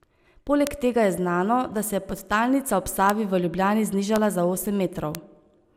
Poleg tega je znano, da se je podtalnica ob Savi v Ljubljani znižala za osem metrov.